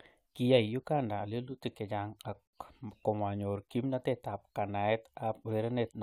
Kiyay Uganda lelutik chechang ak komanyor kimnatet ab kanaet ab urerenet